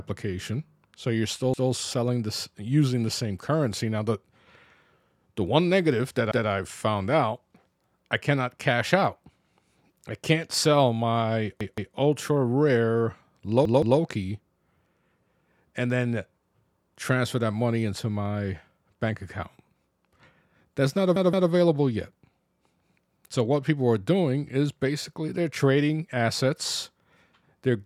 application. So you're still selling this using the same currency. Now the the one negative that I've found out, I cannot cash out. I can't sell my ultra rare Loki and then transfer that money into my bank account. That's not available yet. So, what people are doing is basically they're trading assets, they're